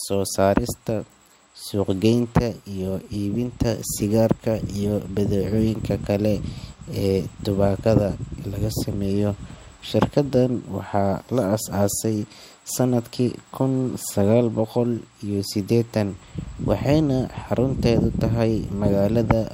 soo saarista, suuqgeynta iyo iibinta sigaarka iyo badeecooyinka kale ee tubaakada laga sameeyo. Shirkaddan waxaa la aasaasay sanadkii kun sagaal boqol iyo siddeetan, waxayna xarunteedu tahay magaalada